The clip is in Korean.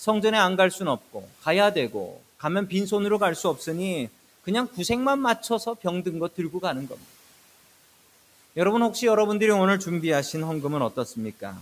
성전에 안 갈 수는 없고 가야 되고 가면 빈손으로 갈 수 없으니 그냥 구색만 맞춰서 병든 것 들고 가는 겁니다. 여러분 혹시 여러분들이 오늘 준비하신 헌금은 어떻습니까?